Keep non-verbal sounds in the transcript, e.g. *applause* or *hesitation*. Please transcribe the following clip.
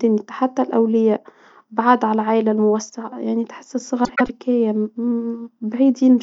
حتى الأولياء، بعاد على العايلة الموسعة يعني تحس الصغار هكايا *hesitation* بعيدين